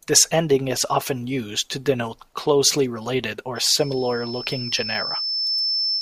This ending is often used to denote closely related or similar looking genera.